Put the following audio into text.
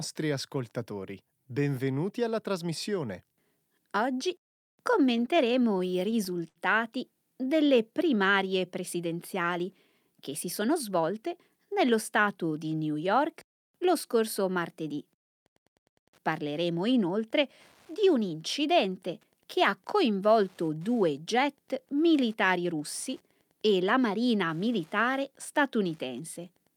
nostri ascoltatori. Benvenuti alla trasmissione. Oggi commenteremo i risultati delle primarie presidenziali che si sono svolte nello Stato di New York lo scorso martedì. Parleremo inoltre di un incidente che ha coinvolto due jet militari russi e la Marina militare statunitense.